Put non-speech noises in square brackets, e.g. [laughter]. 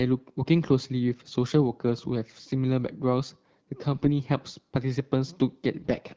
[unintelligible] working closely with social workers who have similar backgrounds the company helps participants get back